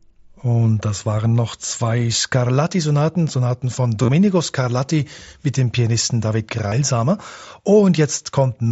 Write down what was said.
Das waren noch zwei Scarlatti-Sonaten, Sonaten von Domenico Scarlatti mit dem Pianisten David Greilsamer. Und jetzt kommt